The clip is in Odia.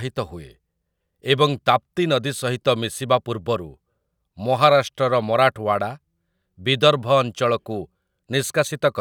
ପ୍ରବାହିତ ହୁଏ ଏବଂ ତାପ୍ତି ନଦୀ ସହିତ ମିଶିବା ପୂର୍ବରୁ ମହାରାଷ୍ଟ୍ରର ମରାଠୱାଡା, ବିଦର୍ଭ ଅଞ୍ଚଳକୁ ନିଷ୍କାସିତ